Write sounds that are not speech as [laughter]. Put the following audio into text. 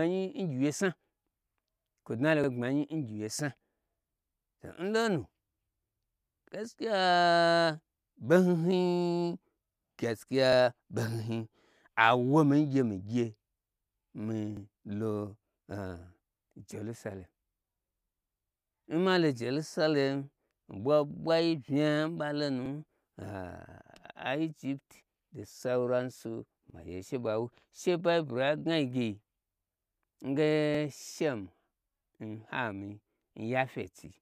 nyi nn gyi mye sna kwo dnalo gbmanyi n gyiwye sna to n lonu gaskiya a-a ɓo hni hni n n n gaskiya ɓe hni hni awomi ngye nigye milo [hesitation] jelusalem; nmalo jelusalem ɓwa ɓwai vnya n ɓalonu [unintelligible] dit da sauran su mi gye shebawu she bible agnaige [hesitation] nge shem n an yi n ye fet yi